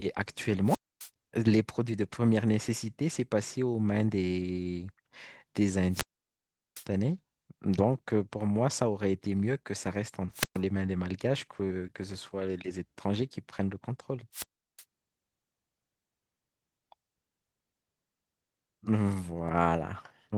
actuellement, les produits de première nécessité, c'est passé aux mains des, des Indiens Pakistanais. Donc, euh, pour moi, ça aurait été mieux que ça reste entre les mains des Malgaches que, que ce soit les les étrangers qui prennent le contrôle. Voilà.